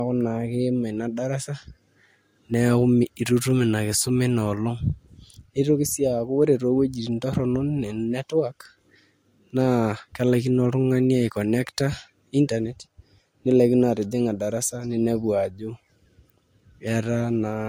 naa kimin inadarasa neeku itu itum inakisuma ina olong nitoki sii aku ore toowuejitin torono network naa kelaikino oltungani aikonekta internet nilaikino atijinga darasa ninepu ajo etaa naa